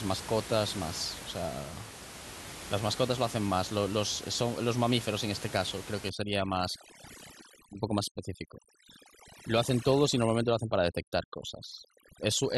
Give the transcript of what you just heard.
mascotas más, o sea, las mascotas lo hacen más. Lo- los, son, los mamíferos en este caso, creo que sería más, un poco más específico. Lo hacen todos y normalmente lo hacen para detectar cosas. Es, su-